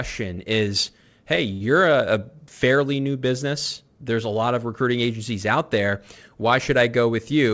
question is hey, you're a, a fairly new business there's a lot of recruiting agencies out there. Why should I go with you